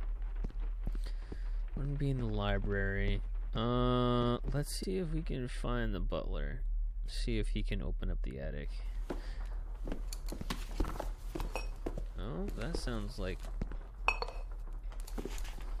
wouldn't be in the library. Uh, let's see if we can find the butler. See if he can open up the attic. Oh, that sounds like